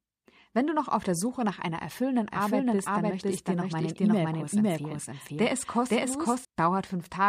Wenn du noch auf der Suche nach einer erfüllenden Arbeit bist, dann möchte ich dir noch meinen E-Mail-Kurs empfehlen. Der ist kostenlos, dauert fünf Tage